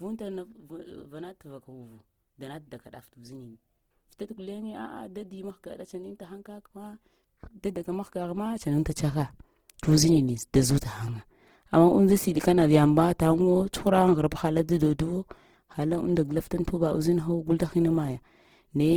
vunta neɗ, vanata vaka uvu danata dakani vita guleŋe a'a dadi mahga da tsanunti təhəŋ kakama dada ka mahgah ma tsanunta tsaka tə uzinini zuta həŋa amma unnda siɗ kana yaŋb mataŋwo, tsuhura aŋghrap hala dodwo hala unnda gəlafta aŋ toba uzinhawo gul da hin aŋ maya, naye